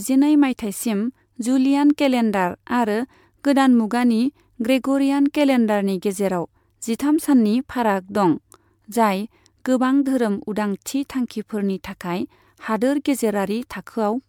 नैजिनै मायथाइसिम, Julian calendar आरो गोदान मुगानि ग्रेग'रियान केलेन्डारनि गेजेराव जिथाम सान्नि फाराग दं, जाय गोबां धोरोम उदांथि थांखिफोरनि थाखाय हादोर गेजेरारि थाखोआव